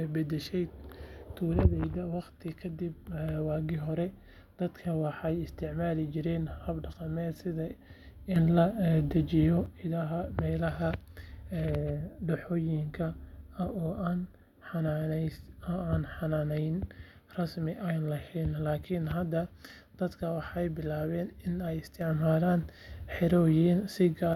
beddeshay tuuladeena waqti ka dib waagii hore dadka waxay isticmaali jireen hab dhaqameed sida in la daajiyo idaha meelaha dooxooyinka ah oo aan xannaanayn rasmi ah lahayn laakiin hadda dadku waxay bilaabeen in ay isticmaalaan xerooyin si gaar